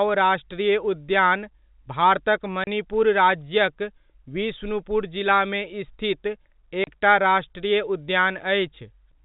राष्ट्रीय उद्यान भारतक मणिपुर राज्यक बिष्णुपुर जिलामे स्थित एकटा राष्ट्रीय उद्यान अछि।